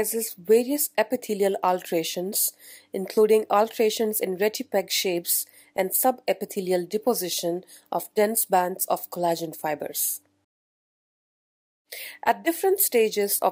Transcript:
various epithelial alterations, including alterations in rete peg shapes and subepithelial deposition of dense bands of collagen fibers. At different stages of